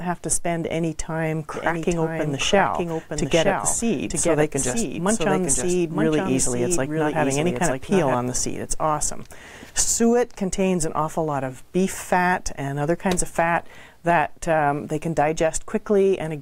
have to spend any time cracking open the shell to get at the seed. So they can just munch on the seed really easily. It's like not having any kind of peel on the seed. It's awesome. Suet contains an awful lot of beef fat and other kinds of fat that um, they can digest quickly and